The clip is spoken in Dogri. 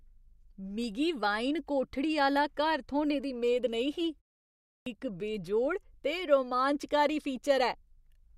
मिगी वाइन कोठड़ी आह्‌ला घर थ्होने दी मेद नेईं ही, इक बेजोड़ ते रोमांचकारी फीचर ऐ।